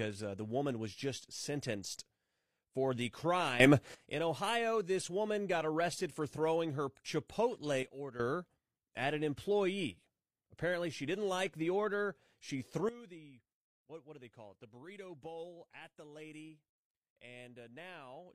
because uh, the woman was just sentenced for the crime. In Ohio, this woman got arrested for throwing her Chipotle order at an employee. Apparently, she didn't like the order. She threw the what what do they call it? The burrito bowl at the lady. And uh, now